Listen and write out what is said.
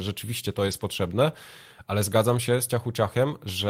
rzeczywiście to jest potrzebne, ale zgadzam się z ciachu ciachem, że